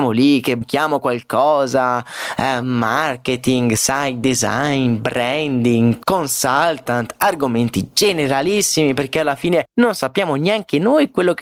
lì che boffonchiamo qualcosa, eh, marketing, site design, branding, consultant, argomenti generalissimi perché alla fine non sappiamo neanche noi quello che